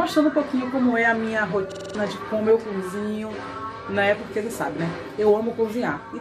Mostrando um pouquinho como é a minha rotina, de como eu cozinho, né? Porque você sabe, né? Eu amo cozinhar. E